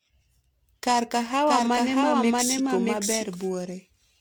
Kar kahawa mane mamexico maber buore